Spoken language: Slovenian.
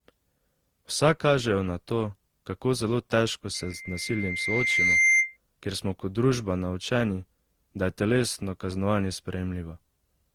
Vsa kažejo na to, kako zelo težko se z nasiljem soočimo, ker smo kot družba naučeni, da je telesno kaznovanje sprejemljivo.